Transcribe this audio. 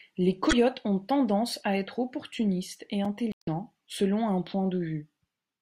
Les coyotes ont tendance à être opportunistes et intelligents, selon un point de vue.